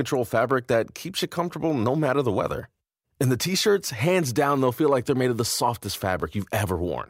control fabric that keeps you comfortable no matter the weather. And the t shirts, hands down, they'll feel like they're made of the softest fabric you've ever worn.